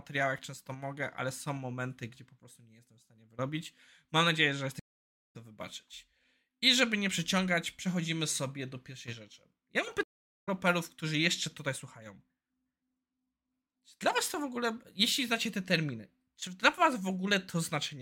materiał jak często mogę, ale są momenty, gdzie po prostu nie jestem w stanie wyrobić. Mam nadzieję, że jesteście to wybaczyć. I żeby nie przeciągać, przechodzimy sobie do pierwszej rzeczy. Ja mam pytanie deweloperów, którzy jeszcze tutaj słuchają. Czy dla was to w ogóle, jeśli znacie te terminy, czy dla was w ogóle to znaczenie